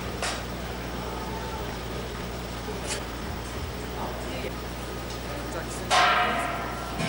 Jackson.